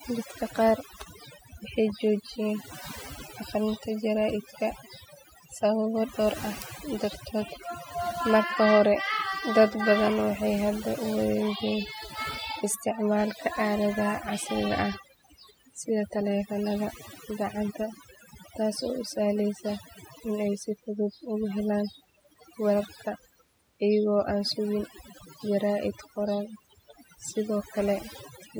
Dadka qaar waxay joojiyeen akhrinta jaraa'idka sababo dhowr ah dartood marka hore dad badan waxay hadda u wareegeen isticmaalka aaladaha casriga ah sida taleefannada gacanta taasoo u sahlaysa in ay si fudud uga helaan wararka iyagoo aan sugin jaraa'id qoran sidoo kale